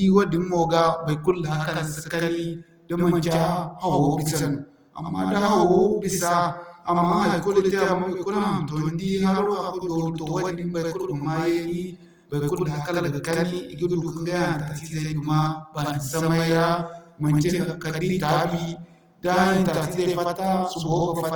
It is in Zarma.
di woodin wo ga baikulu lakkal si kani da manci hawo bisa no. Amma da hawo bisa, a man haikulu tey a man baikulu ham, toh ni di haro ka'ka dooru toh wadin baikulu ga ma yeeni. Baikulu lakkal ga kani, i ga du kiŋ gay haŋtaacizey duma, bani samay ra, manci kala di na taabi, da haŋtaacizey fatta. Subo ga